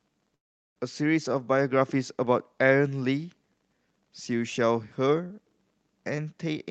a series of biographies about Aaron Lee Siew Shaw Her and Tay